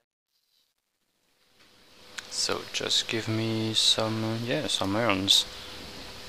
vie. So just give me some, yeah, some urns.